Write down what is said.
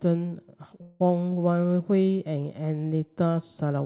Ho Wan Hui and Anita Sarawak